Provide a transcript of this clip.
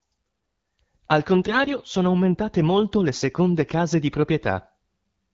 Al contrario sono aumentate molto le seconde case di proprietà.